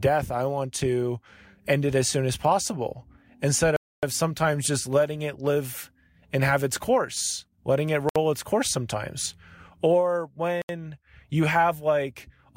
death. I want to end it as soon as possible instead of sometimes just letting it live and have its course, letting it roll its course sometimes. Or when you have like